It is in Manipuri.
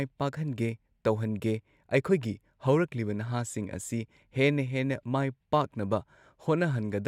ꯄꯥꯛꯍꯟꯒꯦ ꯇꯧꯍꯟꯒꯦ ꯑꯩꯈꯣꯏꯒꯤ ꯍꯧꯔꯛꯂꯤꯕ ꯅꯍꯥꯁꯤꯡ ꯑꯁꯤ ꯍꯦꯟꯅ ꯍꯦꯟꯅ ꯃꯥꯏ ꯄꯥꯛꯅꯕ ꯍꯣꯠꯅꯍꯟꯒꯗꯝꯅꯤ꯫